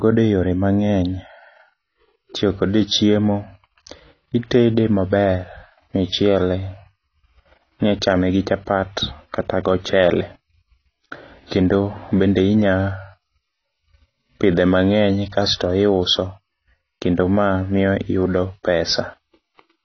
e yore mang'eny. Itiyo kode e chiemo, itede maber michiele. Inyachame gi chapat kata gochele, kendo bende inyapidhe mang'eny kasto iuso, kendo mamiyo iyudo pesa.